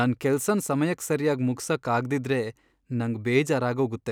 ನನ್ ಕೆಲ್ಸನ್ ಸಮಯಕ್ ಸರ್ಯಾಗ್ ಮುಗ್ಸಕ್ ಆಗ್ದಿದ್ರೆ ನಂಗ್ ಬೇಜಾರಾಗೋಗತ್ತೆ.